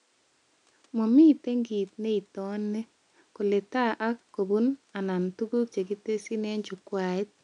Mamite kit neitoni kole taa ak kobun ano tuguk chekitesyi eng chukwait